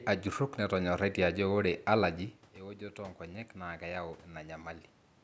ajurok netonyoratie ajo ore allergy oweojoto onkonyek na keyau ina nyamali.